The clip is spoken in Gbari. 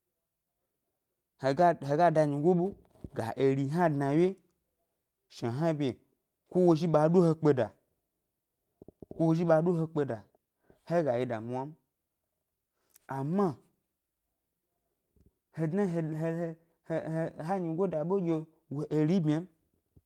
he ga he ga da nyigo ɓe, ga eri hna dna ʻwye shna hna bye, ko wo zhi ɓa ɗo he kpeda, ko wo zhi ɓa ɗo he kpeda, he ga yi damuwa m, ama he dna he he he he ee ha nyigo da ɓe ɗye wo eri byma m,